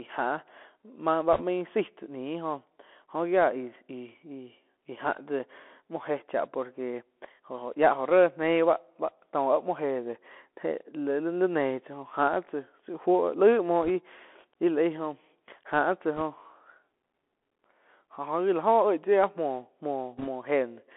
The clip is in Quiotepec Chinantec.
gá áh báh ba main zai cháh ñiu oh gia aí-aí já tsáh muoh jé cháh kie jóh yáh jo réh nein báh tóh áh muoh éh li-li nein jáh tsá chiu fuo laih muoh óh-íh la aig oh jáh tsáh óh. Jo gi la oh oih tsaih áh muo-muo éh no